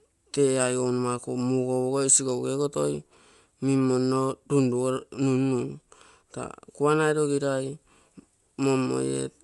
tee aigou nomaku mugai ogo isigouge toi mimo nno numnum, ta kuanai nogirai mommoie